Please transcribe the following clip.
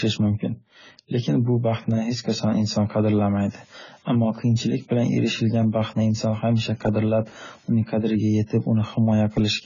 erishish mumkin. Lekin bu baxtni hech qachon inson qadrlamaydi. Ammo qiyinchilik bilan erishilgan baxtni inson hamisha qadrlab, uni qadriga yetib, uni himoya qilishga